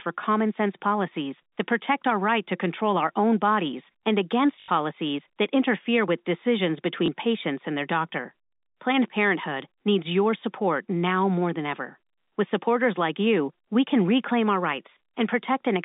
for common sense policies that protect our right to control our own bodies and against policies that interfere with decisions between patients and their doctor. Planned Parenthood needs your support now more than ever. With supporters like you, we can reclaim our rights and protect and